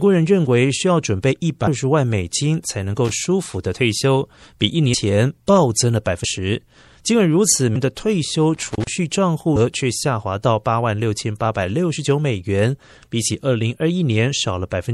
国人认为需要准备一百十万美金才能够舒服的退休，比一年前暴增了百分十。尽管如此，美的退休储蓄账户额却下滑到八万六千八百六十九美元，比起二零二一年少了百分